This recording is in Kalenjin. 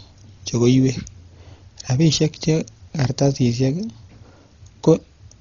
che koiwek rapishek che kartasishek ko